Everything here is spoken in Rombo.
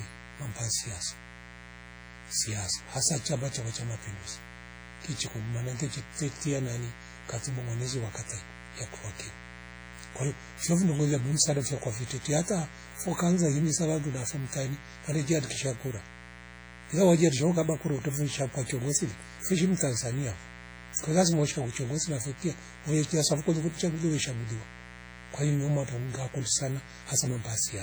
wampa siasa, siasa hasa chama chama cha mapinduzi kiche kuumana ngechi tetia nani katuba manezi wakate ya kurwa ke kwaio fyovu ndungolia muhumi mfoyo kwa viteta hata fo kaanziye mi savandura fo mtaini kwari jiandikisha kura pia wajiarisha ukaba kurutemvu sha chiongozi le fishi mtanzania vo kwa hio lazima ushike uchunguzi navepia veitia swafo kurilili lu changu weishaguliwa kwaingem watanga kundi sana hasa mambo ya siasa